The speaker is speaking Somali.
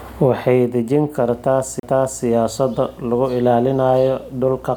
Waxay dejin kartaa siyaasado lagu ilaalinayo dhulalka qoyan.